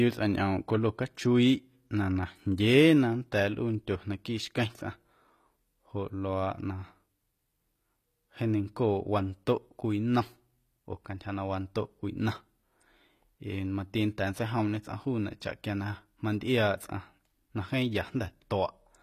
tsꞌaⁿ ñꞌoomꞌ colo cachuiiꞌ ꞌnaⁿ najndyee na nlꞌuu na nndyo naquiiꞌ xqueⁿ tsꞌaⁿ joꞌ luaaꞌ na jeeⁿ neiⁿncooꞌ wandoꞌ cwii nnom oo cantyja na wandoꞌ cwii ꞌnaⁿ ee mati nnda̱a̱ nntseijoomꞌñe tsꞌaⁿ juunaꞌ chaꞌ quia na mantꞌiaaꞌ tsꞌaⁿ na jeeⁿ ya jnda̱ tuaꞌ